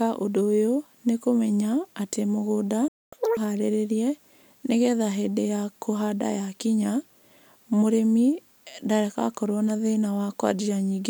ũndũ ũyũ nĩ kũmenya atĩ mũgũnda nĩ mũharĩrĩrie, nĩgetha hĩndĩ ya kũhanda ya kinya, mũrĩmĩ ndagakorwo na thĩna wa kwanjia ningĩ